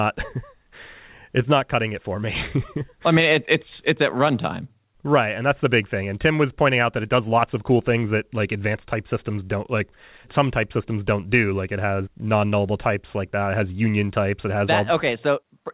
not it's not cutting it for me. I mean, it, it's it's at runtime. Right, and that's the big thing. And Tim was pointing out that it does lots of cool things that like advanced type systems don't like some type systems don't do. Like it has non-nullable types like that. It has union types. It has that, all... Okay, so